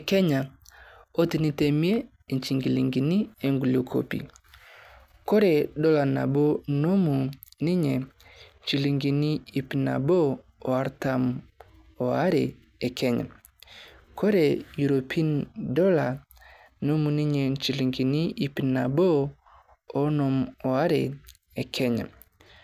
Kenya o tenitemie nchilingini e kulie kuapi. Ore dollar nabo nemut ninye nchilingini iip nabo o artam oare e Kenya. Ore Eouropean Dollar nemut ninye nchilingi iip nabo o onom oare e Kenya,